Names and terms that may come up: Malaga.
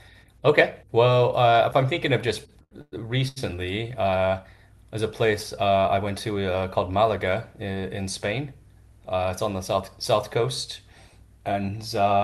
Okay. Well, uh, if I'm thinking of just recently, uh, there's a place uh, I went to uh, called Malaga i- in Spain. Uh, it's on the south south coast, and uh,